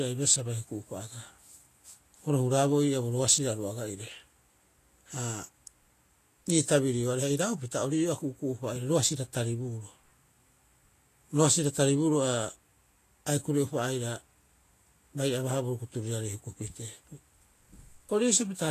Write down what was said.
aibaarii sa bai huku'upa aga oro huraabo ii'aa bo roasira oru aga'ire. Aa, ii tabirioarei, ha iraupta, ori ii'oo a kuukuu'upa aira, roasira taribuuro, roasira taribuuro aae kure'upa aira bai aba'aha bo rukuturiarei huku pitee. Ori iisii pita